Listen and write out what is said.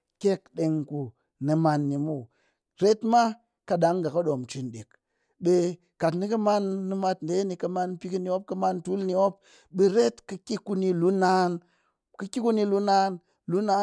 Kyek ɗeng ku man ni muw ret ma katɗang nga kɨ ɗom cin ɗik ɓe kat ni kɨ man nimat ɗe kɨ man pikɨn ni mop kɨ man tul ni mop ɓiret kɨ ki kuni lunaan, kɨ ki kuni lunaan, lunaan